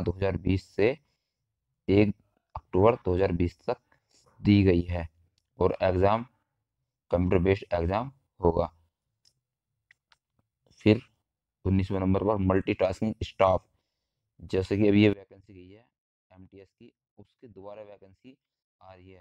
2020 से 1 अक्टूबर 2020 तक दी गई है और एग्ज़ाम कंप्यूटर बेस्ड एग्ज़ाम होगा फिर उन्नीसवें नंबर पर मल्टीटास्किंग स्टाफ जैसे कि अभी ये वैकेंसी गई है एमटीएस की उसके दोबारा वैकेंसी आ रही